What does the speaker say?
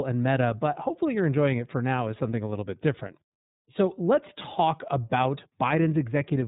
and meta, but hopefully you're enjoying it for now as something a little bit different. So let's talk about Biden's executive